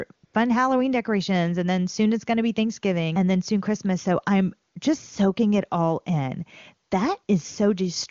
fun Halloween decorations. And then soon it's going to be Thanksgiving and then soon Christmas. So I'm just soaking it all in. That is so